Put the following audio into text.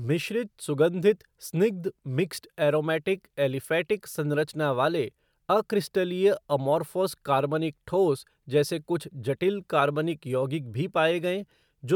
मिश्रित सुगंधित स्निग्ध मिक्स्ड एरोमैटिक ऐलीफ़ैटिक संरचना वाले अक्रिस्टलीय अमोर्फ़ॉस कार्बनिक ठोस जैसे कुछ जटिल कार्बनिक यौगिक भी पाए गए जो